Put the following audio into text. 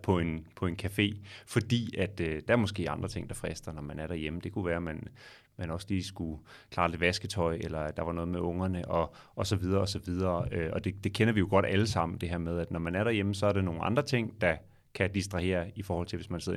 på en, på en café, fordi at øh, der er måske andre ting, der frister, når man er derhjemme. Det kunne være, at man, man også lige skulle klare lidt vasketøj, eller at der var noget med ungerne, og, og så videre, og så videre. Øh, og det, det kender vi jo godt alle sammen, det her med, at når man er derhjemme, så er der nogle andre ting, der kan distrahere i forhold til, hvis man sidder